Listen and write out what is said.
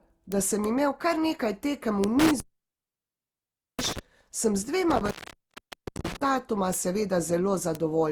da sem imel kar nekaj tekem v sem z dvema rezultatoma seveda zelo zadovoljen.